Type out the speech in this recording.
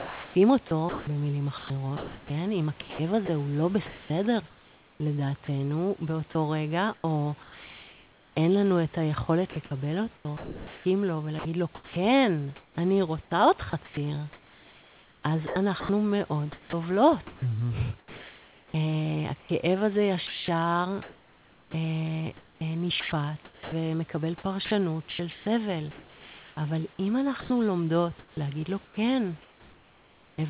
שופטים אותו, במילים אחרות, כן? אם הכאב הזה הוא לא בסדר, לדעתנו, באותו רגע, או אין לנו את היכולת לקבל אותו, להסכים לו ולהגיד לו, כן, אני רוצה אותך צעיר, אז אנחנו מאוד סובלות. Mm-hmm. אה, הכאב הזה ישר אה, נשפט ומקבל פרשנות של סבל. אבל אם אנחנו לומדות להגיד לו כן,